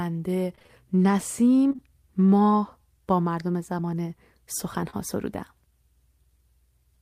پرنده نسیم ماه با مردم زمان سخنها سرودم